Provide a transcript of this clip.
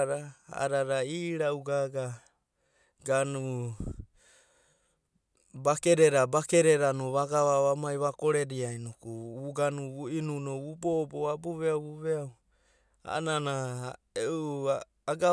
dads a’adada irau gaga ganu, bakede da, bakede da vagava vakore dia noku, vuina inu, abu veau vu vea’au a’anana e’u, agava’u